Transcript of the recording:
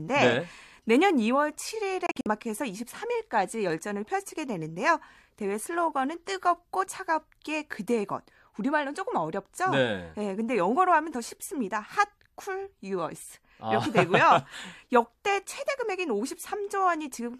네. 내년 2월 7일에 개막해서 23일까지 열전을 펼치게 되는데요. 대회 슬로건은 뜨겁고 차갑게 그대의 것. 우리말로는 조금 어렵죠? 네. 네 근데 영어로 하면 더 쉽습니다. Hot, cool, yours. 아. 이렇게 되고요. 역대 최대 금액인 53조 원이 지금까지